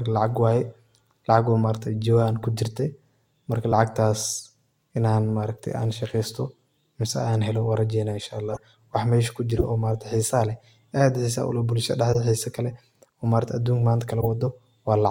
lacagwaye, lacag oo jawan kujurti marka lacag taas inan shaqeyso mase an helo wan rajeynaya inshallah waxa mesha kujura oo xiisa leh, aad xiisa uleh bulshadha daxdedha xiisa kaleeh oo adunka manta kalawado wa